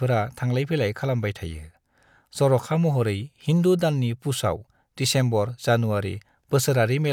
थांलाय-फैलाय खालामबाय थायो, जर'खा महरै हिन्दु दाननि पुछआव (दिसेम्बर-जानुवारि) बोसोरारि